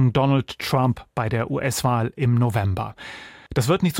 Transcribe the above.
Donald Trump bei der US-Wahl im November. Das wird nicht so